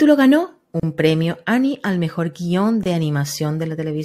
ganó un premio Annie al "Mejor Guion de Animación de la